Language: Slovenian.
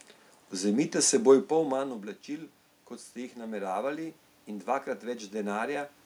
Vzemite s seboj pol manj oblačil, kot ste jih nameravali, in dvakrat več denarja,